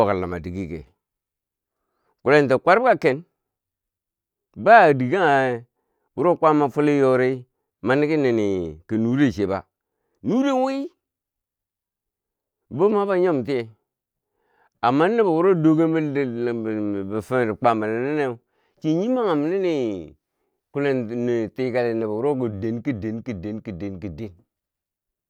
ki luma dige ke, kulen do kwarub ka ken ba dighe kaghe wuro kwaama fuli yori ma ni ki nini ki nure che ba, nure wii, bo maba nyomtiye amma nobo wuro dogen be fumer kwaro nineu chin nyumanghum nini kulentini tikali nobo wuro kiden kiden kiden kiden kiden,